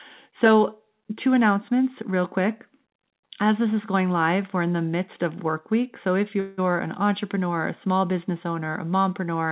So, two announcements, real quick. As this is going live, we're in the midst of work week. So, if you're an entrepreneur, a small business owner, a mompreneur,